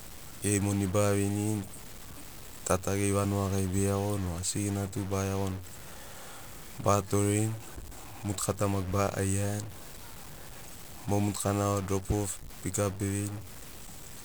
geri moni baga vinirini ta ta geri vanuga gari bege iagoni o asigina tu baga iagoni ba torerini motuka ta maki baga aiani mo motukana vau drop of pik ap be veini